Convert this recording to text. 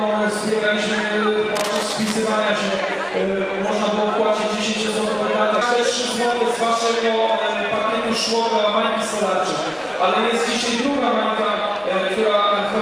wspieraliśmy podczas wpisywania się. E, można było płacić 10 zł podatek. Każde 3 zł z waszego e, pakietu szło dla bańki solarczej ale jest dzisiaj druga matka, e, która e,